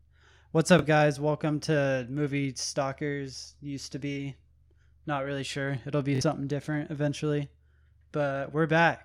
What's up, guys? Welcome to Movie Stalkers. Used to be, not really sure. It'll be something different eventually, but we're back.